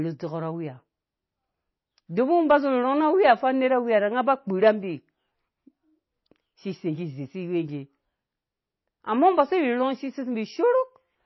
dzekɔ rha wiya domin ngɔ ba zĩ rhehengɔ na wiha fa nerh awiyaha nga ba mbi sisei ki ze si wɛ sesumbi sharuk